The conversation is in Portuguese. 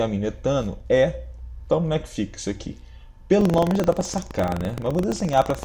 1,2-diaminetano é. Então, como é que fica isso aqui? Pelo nome já dá para sacar, né? Mas vou desenhar para